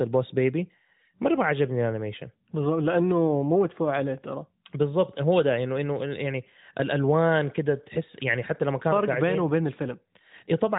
بوس بيبي مره ما عجبني الانيميشن بالضبط لانه مو مدفوع عليه ترى بالضبط هو ده انه انه يعني الالوان كده تحس يعني حتى لما كان فرق بينه وبين الفيلم اي طبعا